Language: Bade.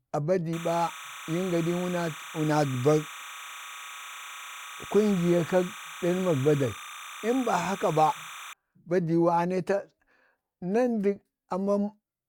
a badi ɓa yin gaɗi wunadgwa